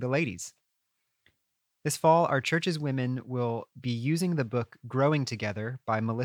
the ladies. This fall, our church's women will be using the book Growing Together by Melissa